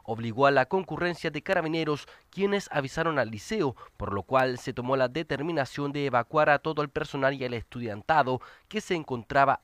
obligó a la concurrencia de carabineros, quienes avisaron al liceo, por lo cual se tomó la determinación de evacuar a todo el personal y el estudiantado que se encontraba